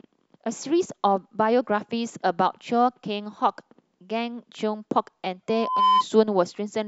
a series of biographies about Chia Keng Hock Gan Thiam Poke and Tay Eng Soon was recently